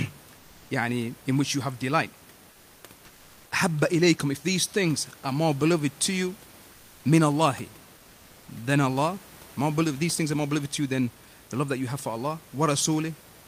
يعني in which you have delight if these things are more beloved to you, min Allahi, then Allah, more beloved, these things are more beloved to you than the love that you have for Allah, wa rasuli,